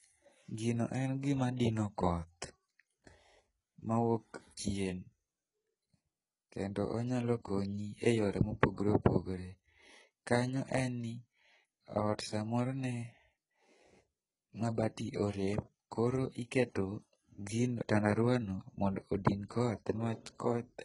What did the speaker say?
Gino en gima dino koth mawuok chien kendo onyalo konyi eyore mopogore opogore. Kanyo en ni ot samoro ne mabati orem koro iketo gino tandaruwa no mondo odin koth newach koth